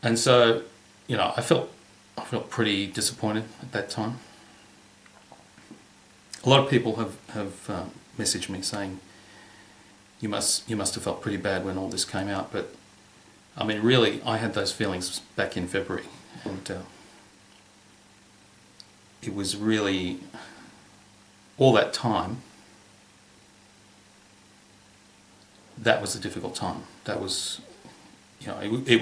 And so, you know, I felt, I felt pretty disappointed at that time. A lot of people have, have uh, messaged me saying, you must you must have felt pretty bad when all this came out. But I mean, really, I had those feelings back in February, and uh, it was really all that time. That was a difficult time. That was, you know, it, it